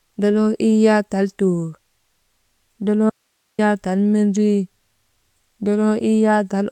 doloo iyyaa tal tuur, doloo iyyaa tal mendrii, doloo iyyaa tal